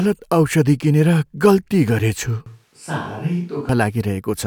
गलत औषधि किनेर गल्ती गरेछु। साह्रै दुःख लागिरहेको छ।